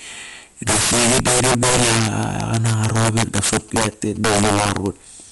Doqosi eiqi da qori gila qa qana nga rovek dop sopki yatet divba qi vorvat.